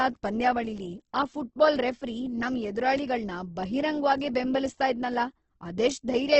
ಪಂದ್ಯಾವಳಿಲಿ ಆ football referee ನಮ್ ಎದುರಾಳಿಗಳ್ನ ಬಹಿರಂಗ್ವಾಗೇ ಬೆಂಬಲಿಸ್ತಾ ಇದ್ನಲ್ಲ! ಅದೆಷ್ಟ್‌ ಧೈರ್ಯ